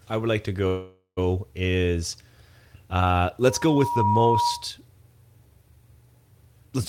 I would like to go is uh, let's go with the most. Let's